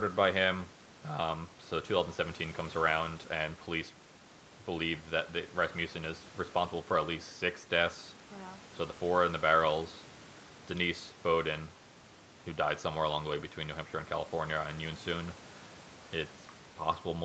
by him. Um, so 2017 comes around, and police believe that the Rasmussen is responsible for at least six deaths. Wow. So the four in the barrels, Denise Beaudin, who died somewhere along the way between New Hampshire and California, and Yoon It's possible